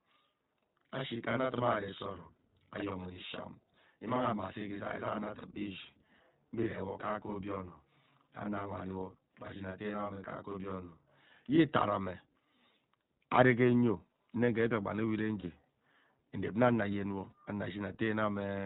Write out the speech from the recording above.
ishi ike anadune are orok ayoni sham m immamanghe ama ese gee izai izai anodum ishi mme iremiwo kaeke obie ono ano awani wo agbe ishini etee awoo mme kaeke yee itarane mee aree gee nyoo nne gee biakpanewe iree ngee inep nmah ono ayen wo ano ashini atee awo mme